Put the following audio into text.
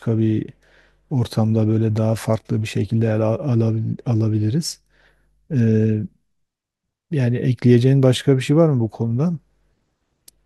bir ortamda böyle daha farklı bir şekilde ele al- alabil- alabiliriz. E, yani ekleyeceğin başka bir şey var mı bu konudan?